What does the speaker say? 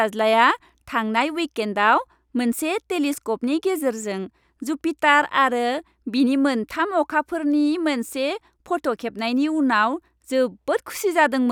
फिसाज्लाआ थांनाय विकएन्डआव मोनसे टेलिस्क'पनि गेजेरजों जुपिटार आरो बिनि मोनथाम अखाफोरनि मोनसे फट' खेबनायनि उनाव जोबोद खुसि जादोंमोन।